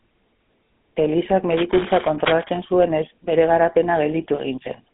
Elizak medikuntza kontrolatzen zuenez, bere garapena gelditu egin zen.